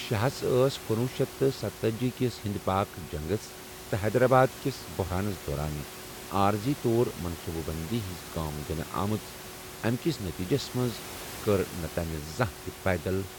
شاہس ٲس کنۄہ شیتھ ستتأجی کِس ہِنٛد پٲکِ جنٛگس تہٕ حیدرٛآباد کِس بۄحرانس دوران عٲرضی طور منٛصوٗبہٕ بٔنٛدی ہنز كۭٲم دِنہٕ آمٕژ ، اَمہِ کِس نٔتیٖجس منٛزِ ، کٔر نہٕ تمہِ زانٛہہ تہِ پیدَل